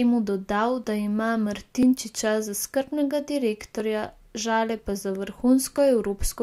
temu dodal, da ima Martinčiča za skrbnega direktorja, Žale pa za vrhunsko evropsko